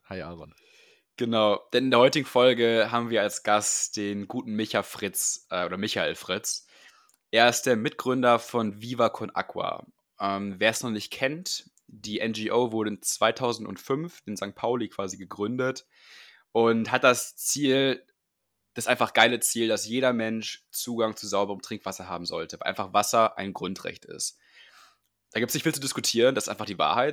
Hi Aaron. Genau, denn in der heutigen Folge haben wir als Gast den guten Micha Fritz äh, oder Michael Fritz. Er ist der Mitgründer von Viva Con Aqua. Ähm, Wer es noch nicht kennt, die NGO wurde 2005 in St. Pauli quasi gegründet und hat das Ziel, das einfach geile Ziel, dass jeder Mensch Zugang zu sauberem Trinkwasser haben sollte, weil einfach Wasser ein Grundrecht ist. Da gibt es nicht viel zu diskutieren, das ist einfach die Wahrheit.